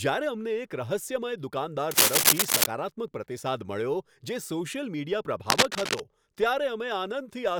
જ્યારે અમને એક રહસ્યમય દુકાનદાર તરફથી સકારાત્મક પ્રતિસાદ મળ્યો, જે સોશિયલ મીડિયા પ્રભાવક હતો, ત્યારે અમે આનંદથી